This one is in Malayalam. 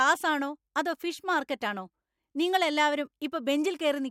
ക്ലാസാണോ അതോ ഫിഷ് മാർക്കറ്റാണോ? നിങ്ങളെല്ലാരും ഇപ്പോ ബെഞ്ചിൽ കേറി